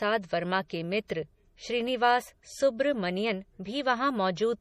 वर्मा के मित्र, श्रीनिवास सुब्र मनियन भी वहाँ मौजूद